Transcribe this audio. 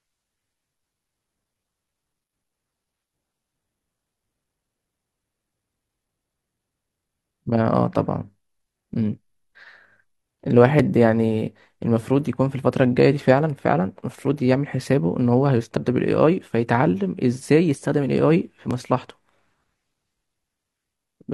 ما اه طبعا مم. الواحد يعني المفروض يكون في الفترة الجاية دي فعلا فعلا المفروض يعمل حسابه ان هو هيستبدل بالاي اي فيتعلم ازاي يستخدم الاي اي في مصلحته